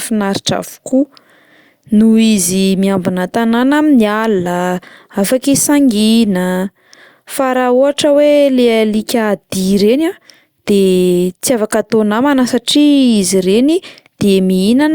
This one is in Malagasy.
mahafinaritra avokoa noho izy miambina tanàna amin'ny alina, afaka isangiana, fa raha ohatra hoe le alikadia ireny a de tsy afaka atao namana satria izy ireny de mihinana